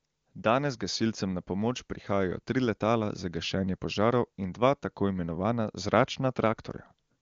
Danes gasilcem na pomoč prihajajo tri letala za gašenje požarov in dva tako imenovana zračna traktorja.